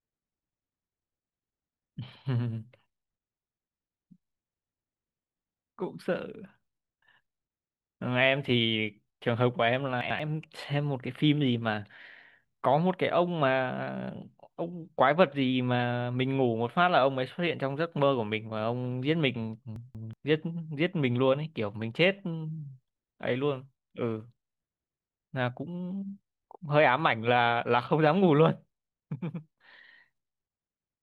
cũng sợ Ừ, em thì trường hợp của em là em xem một cái phim gì mà có một cái ông mà ông quái vật gì mà mình ngủ một phát là ông ấy xuất hiện trong giấc mơ của mình và ông giết mình ừ, giết giết mình luôn ấy kiểu mình chết ấy luôn ừ là cũng, cũng hơi ám ảnh là là không dám ngủ luôn